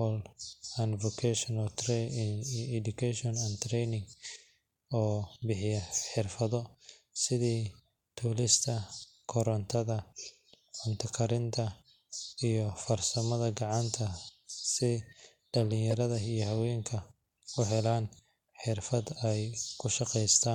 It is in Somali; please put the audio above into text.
and vocational training oo bixiya xirfado sidi tolista, korontada, cunta karinta iyo farsamada gacanta si dhalin yarada iyo haweenka u helaan xirfad ay kushaqeeystan,